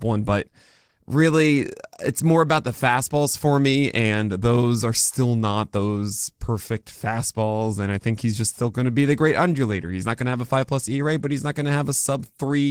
one. But really it's more about the fastballs for me and those are still not those perfect fastballs and i think he's just still going to be the great undulator he's not going to have a 5 plus era but he's not going to have a sub 3